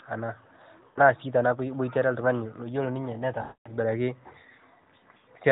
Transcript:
ena, anaa sii iboitare oltung'ani loyiolo ninye netaasa aitobiraki esiai